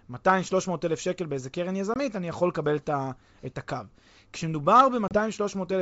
uh, אה, 200-300 אלף שקל באיזה קרן יזמית, אני יכול לקבל את, ה, את הקו. כשמדובר ב-200-300 אלף